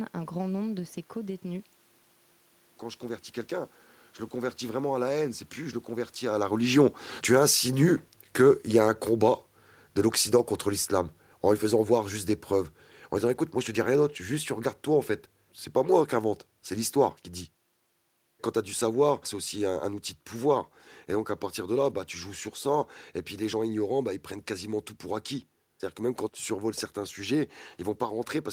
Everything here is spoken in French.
un grand nombre de ses co-détenus. Quand je convertis quelqu'un, je le convertis vraiment à la haine, c'est plus je le convertis à la religion. Tu insinues qu'il y a un combat de l'Occident contre l'islam, en lui faisant voir juste des preuves, en lui disant écoute, moi je te dis rien d'autre, juste tu regardes toi en fait. C'est pas moi qui invente, c'est l'histoire qui dit. Quand tu as du savoir, c'est aussi un, outil de pouvoir. Et donc à partir de là, bah, tu joues sur ça, et puis les gens ignorants, bah, ils prennent quasiment tout pour acquis. C'est-à-dire que même quand tu survoles certains sujets, ils vont pas rentrer parce